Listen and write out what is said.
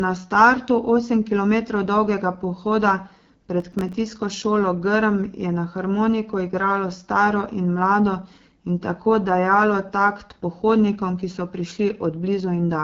na startu osem kilometrov dolgega pohoda pred kmetijsko šolo Grm, je na harmoniko igralo staro in mlado in tako dajalo takt pohodnikom, ki so prišli od blizu in